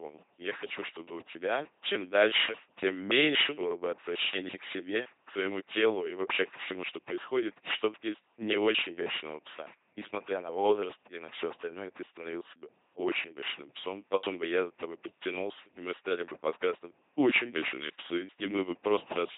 Я хочу, чтобы у тебя, чем дальше, тем меньше было бы отвращения к себе, к своему телу и вообще ко всему, что происходит, и чтобы из не очень бешеного пса несмотря на возраст и на все остальное, ты становился бы очень бешеным псом. Потом бы я за тобой подтянулся, и мы стали бы подкастом «Очень бешеные псы», и мы бы просто